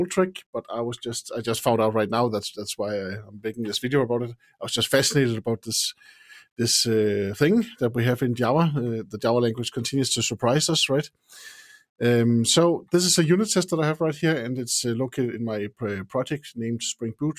old trick. But I was just I just found out right now. That's that's why I'm making this video about it. I was just fascinated about this this uh, thing that we have in Java. Uh, the Java language continues to surprise us, right? Um, so this is a unit test that I have right here, and it's uh, located in my uh, project named Spring Boot